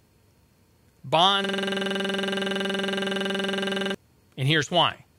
bonds And here's why.